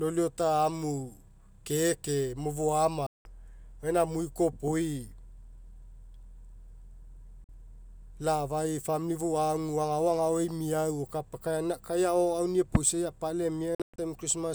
lolli water amu keke mo foama gaina amui kopoi la'afai famili fou agu agaoagao ei meau kapa ka- kai agao auni'i eposiai apala emia gaina time christmas